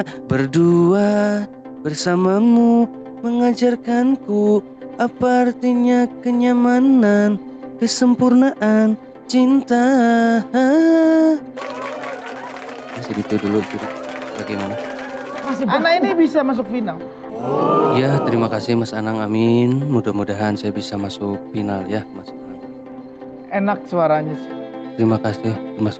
berdua bersamamu mengajarkanku Apa artinya kenyamanan, kesempurnaan, cinta masih gitu dulu, bagaimana? Anak ini bisa masuk final Ya, terima kasih Mas Anang. Amin. Mudah-mudahan saya bisa masuk final ya, Mas Anang. Enak suaranya sih. Terima kasih, terima